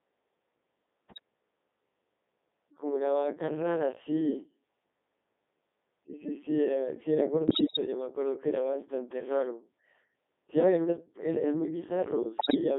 como una vaca rara, sí. Sí, sí, sí, era, sí, era gordito, yo me acuerdo que era bastante raro. Sí, habían unas, es es muy bizarro, sí,